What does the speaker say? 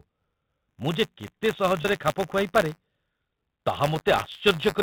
ମୁଁ ଯେ କେତେ ସହଜରେ ଖାପ ଖୁଆଇ ପାରେ, ତାହା ମୋତେ ଆଶ୍ଚର୍ଯ୍ୟ